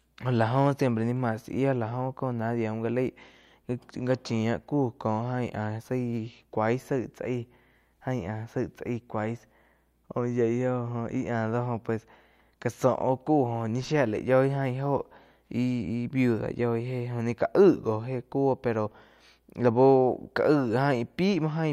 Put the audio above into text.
Jó lá jo siempre ni máh zá yía la joh ko náh yía mú gá laí gá chía kúh cóh aín áh zaí cúais zaí tsá, aíg áh zaíg tsá aíh óh mú yói joh óh íh áh dó pues gá zó oh kúh óh ni shía lá yoig ain joh ih-ih viuda yói jéh gá aig éh kúo pero lá bu ka aig pi muo ain